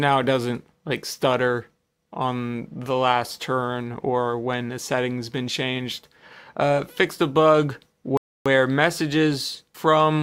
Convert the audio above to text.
now it doesn't like stutter on the last turn or when a setting's been changed. Uh, fixed a bug where messages from